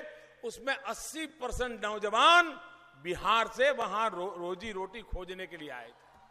उसमें 80 परसेंट नौजवान बिहार से वहां रो, रोजी रोटी खोजने के लिए आए थे